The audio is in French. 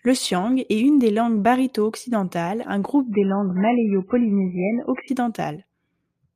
Le siang est une des langues barito occidentales, un groupe des langues malayo-polynésiennes occidentales.